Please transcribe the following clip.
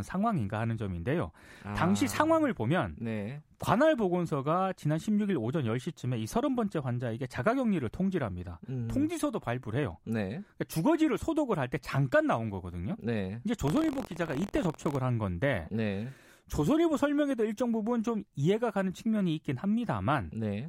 상황인가 하는 점인데요. 아. 당시 상황을 보면 네. 관할 보건소가 지난 16일 오전 10시쯤에 이 30번째 환자에게 자가격리를 통지를 합니다. 음. 통지서도 발부를 해요. 네. 그러니까 주거지를 소독을 할 때 잠깐 나온 거거든요. 네. 이제 조선일보 기자가 이때 접촉을 한 건데 네. 조선일보 설명에도 일정 부분 좀 이해가 가는 측면이 있긴 합니다만 네.